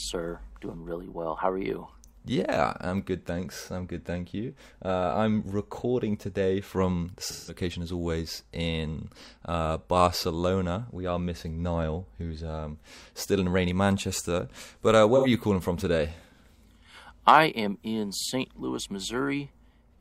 sir. Doing really well. How are you? Yeah, I'm good, thanks. I'm good, thank you. Uh, I'm recording today from the same location as always in uh, Barcelona. We are missing Niall, who's um, still in rainy Manchester. But uh, where you calling from today? I am in St. Louis, Missouri,